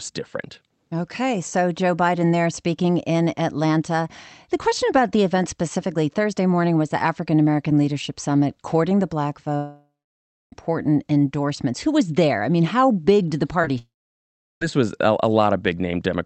just different. Okay, so Joe Biden there speaking in Atlanta. The question about the event specifically Thursday morning was the African American Leadership Summit, courting the black vote important endorsements. Who was there? I mean, how big did the party this was a, a lot of big name Democrats.